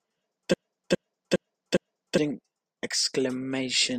The hosting Exclamation!